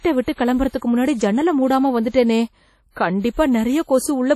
விட்டு கிளம்புறதுக்கு முன்னாடி ஜன்னல மூடாம வந்துட்டேனே! கண்டிப்பா நிறைய கொசு உள்ளே